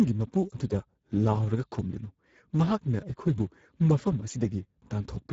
ꯌꯨꯝꯒꯤ ꯃꯄꯨ ꯑꯗꯨꯗ ꯂꯥꯎꯔꯒ ꯈꯨꯝꯂꯨꯅꯨ꯫ ꯃꯍꯥꯛꯅ ꯑꯩꯈꯣꯏꯕꯨ ꯃꯐꯝ ꯑꯁꯤꯗꯒꯤ ꯇꯥꯟꯊꯣꯛꯄ